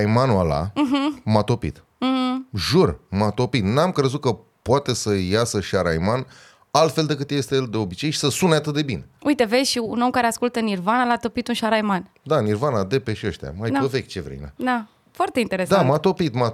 ăla uh-huh. m-a topit. Uh-huh. Jur, m-a topit. N-am crezut că poate să iasă Șaraiman altfel decât este el de obicei și să sune atât de bine. Uite, vezi, și un om care ascultă Nirvana l-a topit un Șaraiman. Da, Nirvana, de pe și ăștia. Mai da. pe vechi ce vrei. Na. Da. Foarte da, interesant. Da, m-a topit, m-a